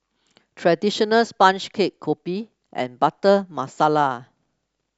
traditional sponge cake kopi and Butter Masala